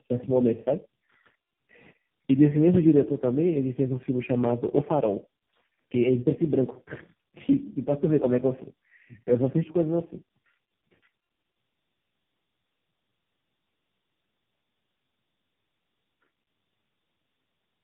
certos momentos, sabe? E desse mesmo diretor também, ele fez um filme chamado O Farol, que é em preto e branco. E, e pra tu ver como é que eu sou. Eu só assisto coisas assim.